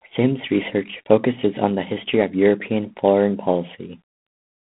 Simms's research focuses on the history of European foreign policy.